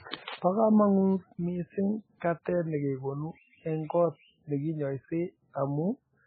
Boo komonut missing katet nekekonuu eng kot nekinyosee amuu